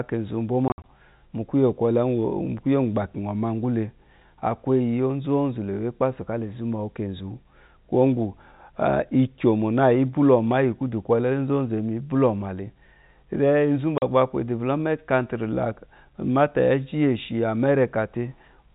ɔzú ámèmbia ke kù bwò mò mú kùyé kólé úgú bwokoki yɔmàgúlé ákú íyò zázú lé wá kpásu kálà zúmìwú kézú kúgú ikyòmó náíbúlómá iyi kúdú kólé íyì zózú ìyè mbúló málé pwã ízúmbá bwó kó úkú developed country lé máté ézhì yì shì “america” té